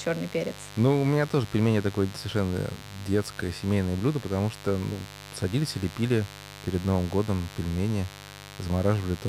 черный перец. Ну, у меня тоже пельмени такое совершенно детское семейное блюдо, потому что ну, садились и лепили перед Новым годом пельмени. Замораживали тоже